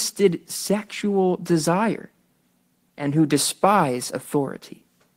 twisted sexual desire and who despise authority.